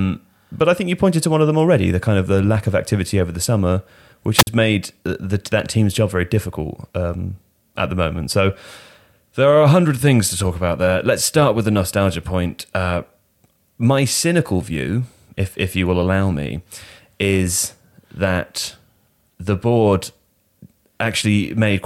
but I think you pointed to one of them already. The kind of the lack of activity over the summer, which has made the, that team's job very difficult um, at the moment. So there are a hundred things to talk about there. Let's start with the nostalgia point. Uh, my cynical view, if if you will allow me, is that the board actually made